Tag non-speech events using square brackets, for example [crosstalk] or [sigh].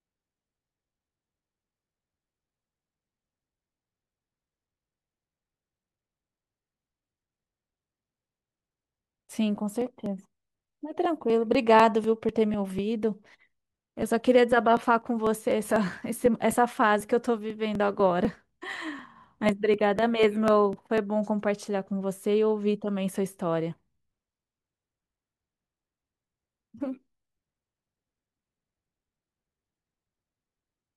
sim, com certeza. Mas tranquilo, obrigado, viu, por ter me ouvido. Eu só queria desabafar com você essa, [laughs] esse- essa fase que eu tô vivendo agora. Mas obrigada mesmo, eu- foi bom compartilhar com você e ouvir também sua história. [laughs]